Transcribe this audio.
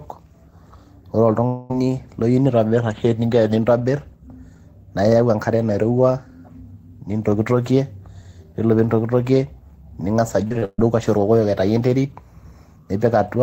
ore oltung'ani loyieu nitobirr ashu eninko tenintobirr naa iyau enkare nairowua nintokitokie yiolo piintokitokie ning'as ajut enaduo kuashe orkokoyok aitayu enterit nipik atua